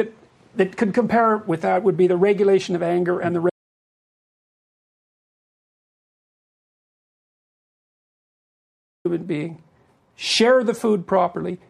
that that could compare with that would be the regulation of anger and the human being, share the food properly,